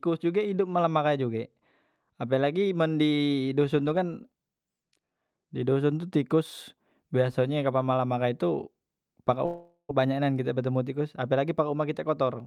tikus juge idup malam ahai juge apelagi men di doson tu kan di doson tu tikus biasonye kapan malam ahai tu parak banyak nian kite betemu tikus, apelagi parak humah kite kotor